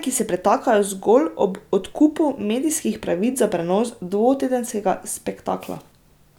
ki se pretakajo zgolj ob odkupu medijskih pravic za prenos dvotedenskega spektakla.